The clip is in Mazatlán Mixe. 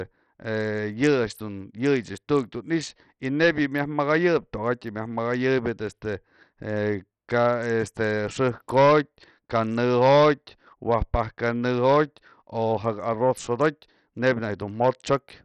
yë yëy ech dun tukya dun i'ixë y nebyë yë myajk mëkayëp, tokatyë myaj mëkayëp este ka este xëjkë jotyë, kanë jotyë, waj pajka'anë jotyë o jaka arroz xo'odotyë nebya najk dun mjo'ot t'syok.